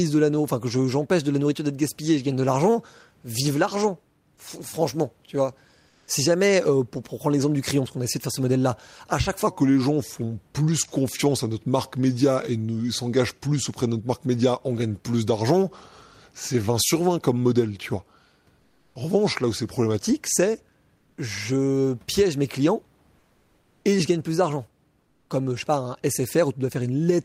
de la nourriture, enfin, que j'empêche de la nourriture d'être gaspillée, je gagne de l'argent, vive l'argent. Franchement, tu vois. Si jamais, euh, pour, prendre l'exemple du crayon, parce qu'on a essayé de faire ce modèle-là, à chaque fois que les gens font plus confiance à notre marque média et nous s'engagent plus auprès de notre marque média, on gagne plus d'argent, c'est 20 sur 20 comme modèle, tu vois. En revanche, là où c'est problématique, c'est je piège mes clients et je gagne plus d'argent. Comme, je sais pas, un SFR où tu dois faire une lettre